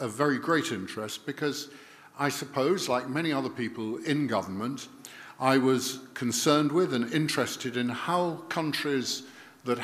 of very great interest because I suppose, like many other people in government, I was concerned with and interested in how countries that